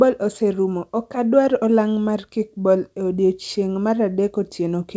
oserumo, ok adwar olang' mar kickball e odiechieng' mar adek otieno